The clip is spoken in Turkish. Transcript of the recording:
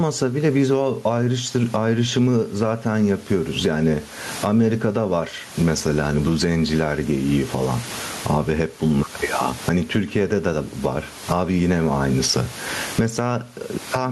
olmasa bile biz o ayrıştır, ayrışımı zaten yapıyoruz. Yani Amerika'da var mesela hani bu zenciler geyiği falan. Abi hep bunlar ya. Hani Türkiye'de de de var. Abi yine mi aynısı? Mesela e, tahmin